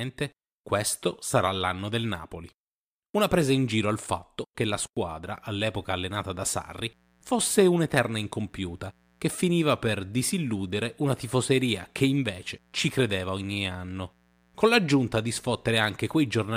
questo sarà l'anno del Napoli. Una presa in giro al fatto che la squadra, all'epoca allenata da Sarri, fosse un'eterna incompiuta, che finiva per disilludere una tifoseria che invece ci credeva ogni anno, con l'aggiunta di sfottere anche quei